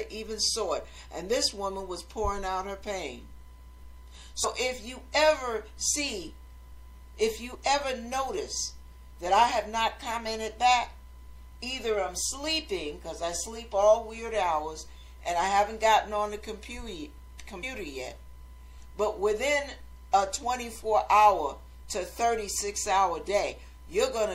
even saw it. And this woman was pouring out her pain. So if you ever see, if you ever notice that I have not commented back, either I'm sleeping, because I sleep all weird hours, and I haven't gotten on the computer, yet. But within a 24 hour to 36 hour day, you're going